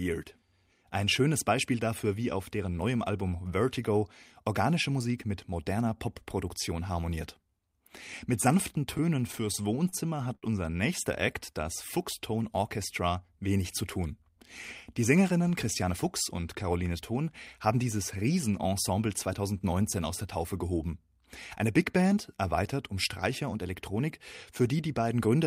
Beard. Ein schönes Beispiel dafür, wie auf deren neuem Album Vertigo organische Musik mit moderner Popproduktion harmoniert. Mit sanften Tönen fürs Wohnzimmer hat unser nächster Act, das Fuchstone Orchestra, wenig zu tun. Die Sängerinnen Christiane Fuchs und Caroline Thon haben dieses Riesenensemble 2019 aus der Taufe gehoben. Eine Big Band, erweitert um Streicher und Elektronik, für die die beiden